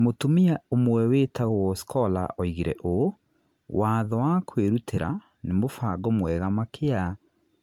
Mũtumia ũmwe wĩtagwo Scola oigire ũũ: "watho wa kwĩrutĩra" nĩ mũbango mwega makia